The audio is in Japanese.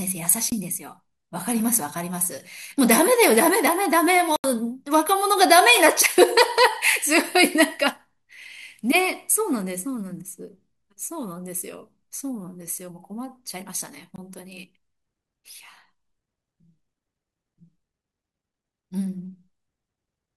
先生優しいんですよ。わかります、わかります。もうダメだよ、ダメ、ダメ、ダメ。もう若者がダメになっちゃう。すごい、なんか。ね、そうなんです、そうなんです。そうなんですよ。そうなんですよ。もう困っちゃいましたね、本当に。いや、うん。